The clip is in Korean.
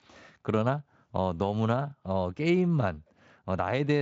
그러나, 어, 너무나, 어, 게임만, 어, 나에 대해서